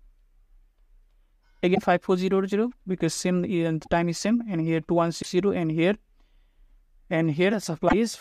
again 5400 because same uh, time is same and here 2160 and here and here supply is